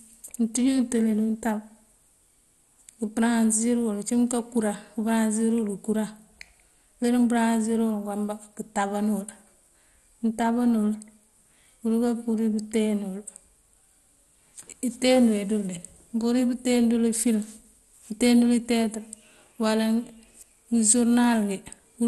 mëënţíj utele ní untab këëmbëraŋësir uncí mëënka kúraŋ. Këëmbëraŋësir uwël ná kúraŋ, uler uwí mbëraŋësirunk ambá këëntában uwël. Këëntában uwël këëruká káampurir pëënten uwël. inteeneewee dël di? Mëëmpurir pëënteen dël ifilëëm, teen dël iteyátër uwala mëënsuurënal ngí